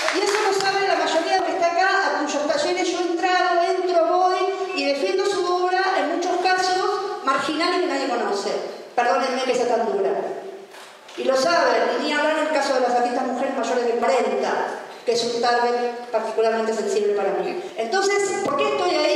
es un particularmente sensible para mí. Entonces, ¿por qué estoy